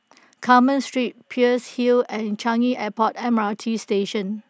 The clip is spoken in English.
Carmen Street Peirce Hill and Changi Airport M R T Station